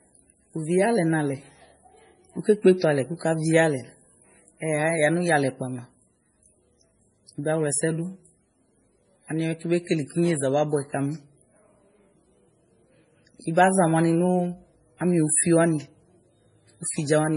Uvi iyalɛ nalɛ wukekpletʋ alɛ kʋ ʋkavi iyalɛ nɛla ɛxaya nʋ yani yalɛ ʋkpamʋa ʋbawlaɛsɛdʋ anɛ ibekele ku inyaza ɔbabʋɛ kami ibaza mʋani nʋ ami ʋfiwani ufidzawani